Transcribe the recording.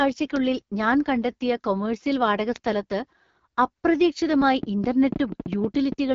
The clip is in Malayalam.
രണ്ടാഴ്ചയ്ക്കുള്ളിൽ ഞാൻ കണ്ടെത്തിയ കൊമെഴ്സ്യല്‍ വാടകസ്ഥലത്ത് അപ്രതീക്ഷിതമായി ഇന്റർനെറ്റും, യൂട്ടിലിറ്റികളും